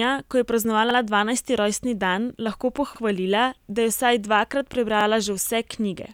ko je praznovala dvanajsti rojstni dan, lahko pohvalila, da je vsaj dvakrat prebrala že vse knjige.